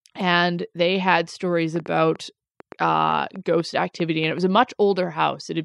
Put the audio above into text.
and they had stories about uh, ghost activity. And it was a much older house. It had